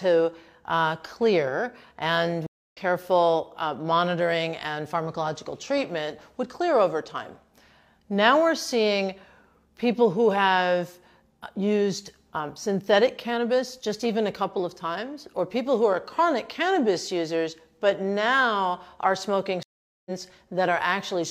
to uh, clear and careful uh, monitoring and pharmacological treatment would clear over time. Now we're seeing people who have used um, synthetic cannabis just even a couple of times, or people who are chronic cannabis users but now are smoking strains that are actually